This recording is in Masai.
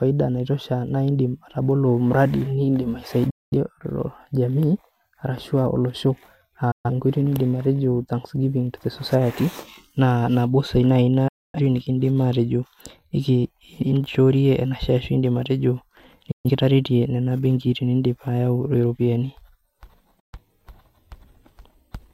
faida naitosha naa indim atabolo mradi nindim aisaidiyayie jamii arashu olosho. Enkoitoi nindim atejo thanks giving to the society naa nabo naaji enkoitoi nikiindim atejo inchoorie enashe ashu indim atejo kitaretie ena benki tenindip ayau ropiyiani.